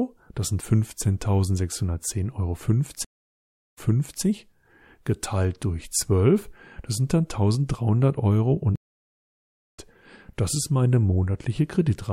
das sind 15.610,50 Euro geteilt durch 12. Das sind dann 1.300 Euro und Das ist meine monatliche Kreditrate